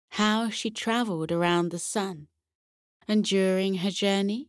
how she travelled around the sun, and during her journey,